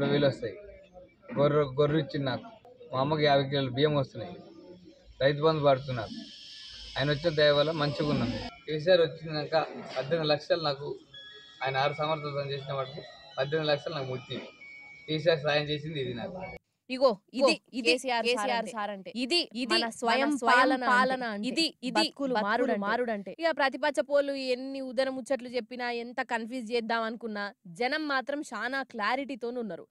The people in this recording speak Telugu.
వేలు వస్తాయి గొర్రె గొర్రె ఇచ్చింది నాకు మా అమ్మకి యాభై కిలోలు బియ్యం వస్తున్నాయి రైతు బంధు పడుతున్నారు ఆయన వచ్చిన దయ వల్ల మంచిగా ఉన్నాను కేసీఆర్ వచ్చినాక పద్దెనిమిది లక్షలు నాకు ఆయన ఆరు సమర్థతం చేసిన వాటికి పద్దెనిమిది లక్షలు నాకు వచ్చింది కేసీఆర్ సాయం చేసింది ఇది నాకు ఇగో ఇది కేసీఆర్ సార్ అంటే ఇది మన స్వయం పాలన అంటే ఇది బతుకులు మారుడంటే ఇక ప్రతిపక్ష పోలు ఎన్ని ఉదర ముచ్చట్లు చెప్పినా ఎంత కన్ఫ్యూజ్ చేద్దాం అనుకున్నా జనం మాత్రం చాలా క్లారిటీతోనే ఉన్నారు